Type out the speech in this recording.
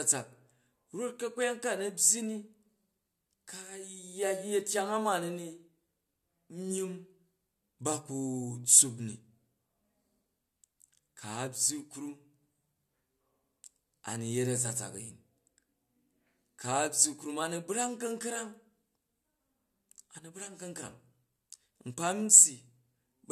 a̱tsatsak, rof ka̱kpyang ka na̱ byyi ni yet kyang a myimm ba ku tsuup ni, ku a̱ byyi krum a nu yet a̱tsatsak a̱yin ku a byyi krum a nu brang ka̱nkrang a nu brang ka̱nkrang, nkpa nbyyi